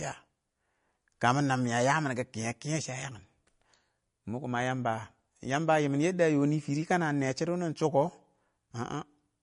kamɪ nam miya yamim kʊ kɪngnɛ kɪngnɛ shɛ a yaən ɪng mʊ kʊmə ɪng yamba ɪng yamba ə yɪmɪn ɪng yəndə ə yɔnɪ fɪrɪ, kədə ə nɛ shɪdʊ ɪng wʊnʊ ɪng sɔ kɔ, ʊmm ʊmm